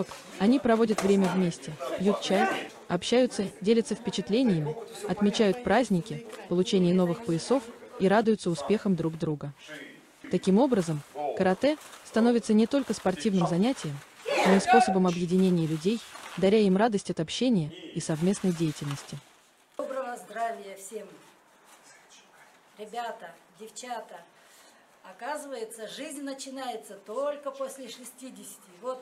они проводят время вместе, пьют чай, общаются, делятся впечатлениями, отмечают праздники, получение новых поясов и радуются успехам друг друга. Таким образом, карате становится не только спортивным занятием, но и способом объединения людей, даря им радость от общения и совместной деятельности. Доброго здравия всем! Ребята, девчата, оказывается, жизнь начинается только после 60. Вот